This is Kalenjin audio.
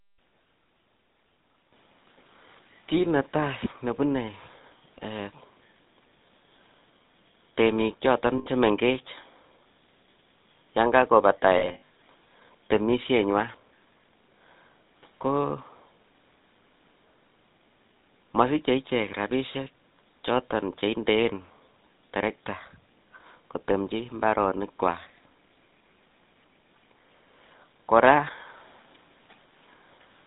Kiy netai nebune ee temik choton chemengech yon kakopata temisienywan ko mosiche ichek rabisiek choton cheindeen terekta kotemchi mbaronikwak. Kora